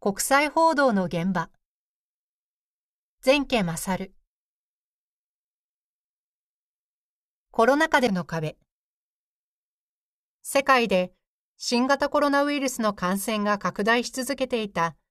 国際報道の現場前家勝コロナ禍での壁世界で新型コロナウイルスの感染が拡大し続けていた